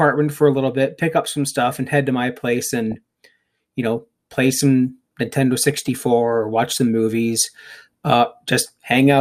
apartment for a little bit, pick up some stuff, and head to my place and, you know, play some Nintendo 64 or watch some movies, uh, just hang